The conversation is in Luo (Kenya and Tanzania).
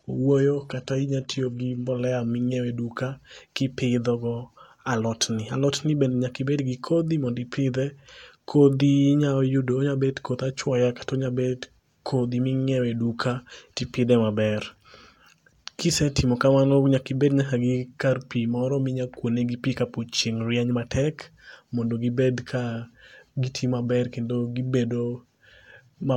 owuoyo kata inya tiyogi mbolea minyieo e duka kipidho alotni. Alotni bende nyaka ibedgi kodhi mondi ipidhe. Kodhi onyabet koth achwoya kata onyabet kodhi minyieo e duka tipidhe maber. Kisetimo kamano, nyaka ibed nyaka gi kar pi moro minyakwonegi pi kapo chieng' rieny matek mondo gibed ka giti maber kendo gibedo